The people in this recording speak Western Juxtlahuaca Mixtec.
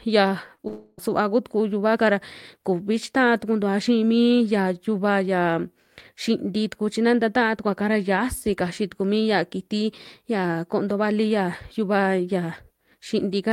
ya suva kutuku yuvaa'ka ra kuvi chitaa tukuntua xii mii ya yuva, ya xintii tuku chi na nta ta'a tukuaka ra yiasi kaxi tuku miya kiti ya konto vali, ya yuva ya xintika